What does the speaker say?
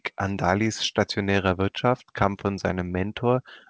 an Dalys stationärer Wirtschaft kam von seinem Mentor